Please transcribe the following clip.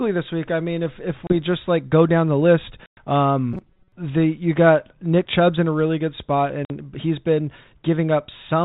this week. I mean, if if we just like go down the list, um, the you got Nick Chubb's in a really good spot, and he's been giving up some